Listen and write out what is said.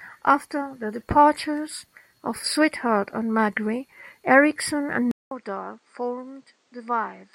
After the departures of Sweetheart and Magri, Ericson and Nordahl formed The Vibes.